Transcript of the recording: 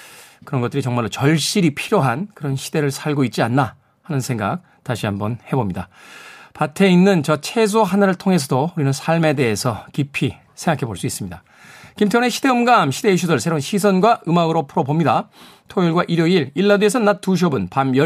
그런 것들이 정말로 절실히 필요한 그런 시대를 살고 있지 않나 하는 생각 다시 한번 해봅니다. 밭에 있는 저 채소 하나를 통해서도 우리는 삶에 대해서 깊이 생각해 볼 수 있습니다. 김태원의 시대음감, 시대 이슈들 새로운 시선과 음악으로 풀어봅니다. 토요일과 일요일, 일라드에서낮 2시 5분, 밤